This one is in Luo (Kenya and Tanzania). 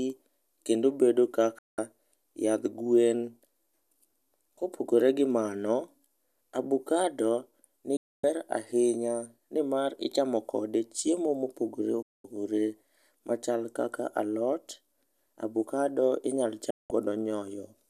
kendo bedo kaka yadh gwen. Kopogore gi mano, abukado nigi ber ahinya nimar ichamo kode chiemo mopogore opogore, machal kaka alot, abukado inyalo cham kodo nyoyo